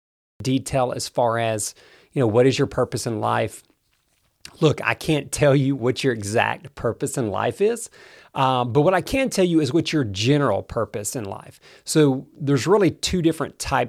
detail as far as, you know, what is your purpose in life? Look, I can't tell you what your exact purpose in life is, um, but what I can tell you is what your general purpose in life. So there's really two different types